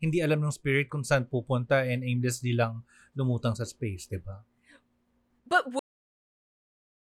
hindi alam ng spirit kung saan pupunta and aimlessly lang lumutang sa space di ba but